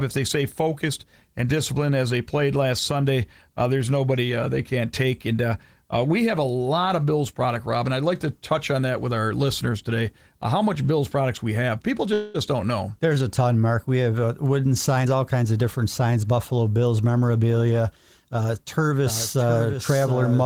if they stay focused and disciplined as they played last Sunday, uh, there's nobody uh, they can't take. And uh, uh, we have a lot of Bill's product, Rob, and I'd like to touch on that with our listeners today. Uh, how much Bill's products we have? People just don't know. There's a ton, Mark. We have uh, wooden signs, all kinds of different signs, Buffalo Bills memorabilia, uh, Tervis uh, traveler mugs,